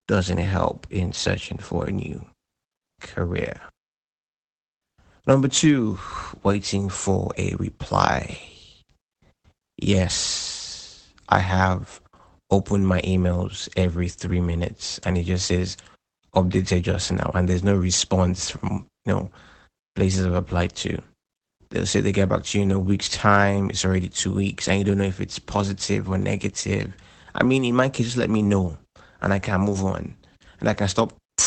doesn't help in searching for a new career. Number two, waiting for a reply. Yes, I have opened my emails every three minutes and it just says updated just now and there's no response from you know places I've applied to. They'll say they get back to you in a week's time, it's already two weeks and you don't know if it's positive or negative. I mean in my case just let me know and I can move on. And I can stop